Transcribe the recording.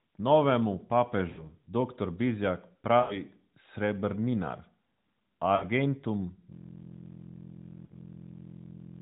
Novemu papežu doktor Bizjak pravi srebrninar, argentum